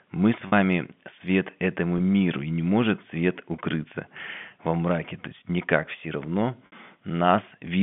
Мы с вами свет этому миру, и не может свет укрыться во мраке, то есть никак все равно нас видно